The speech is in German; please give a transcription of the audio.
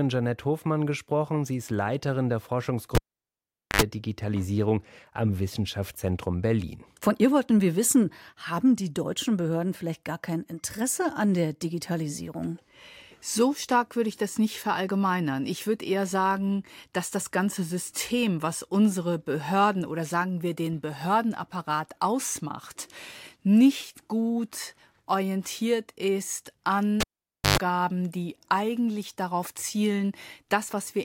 Janette Hofmann gesprochen. Sie ist Leiterin der Forschungsgruppe der Digitalisierung am Wissenschaftszentrum Berlin. Von ihr wollten wir wissen, haben die deutschen Behörden vielleicht gar kein Interesse an der Digitalisierung? So stark würde ich das nicht verallgemeinern. Ich würde eher sagen, dass das ganze System, was unsere Behörden oder sagen wir den Behördenapparat ausmacht, nicht gut orientiert ist an Aufgaben, die eigentlich darauf zielen, das, was wir